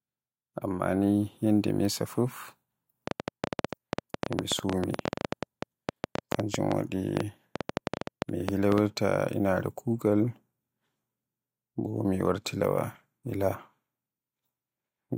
Amma ni yannde Misa fuf e mi sumi kanjum waɗi mi yahilawayta inaare kugaal, bo mi wartilaawa ila.